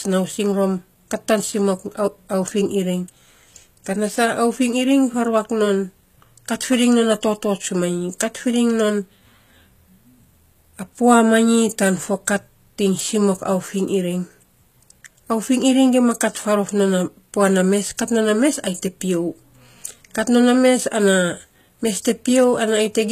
nausiny rom kat tan simok aufiny iring, tana saa aufiny iring faruak non, kat firing non a tot tsumainy, kat firing non a pua manyi, tan fo kat iny simok fo aufiny iring. Aufing iring gima kat faarof non a puan na mes kat nom na mes ai te piou, kat non na mes ana mes te piou, ana ayei te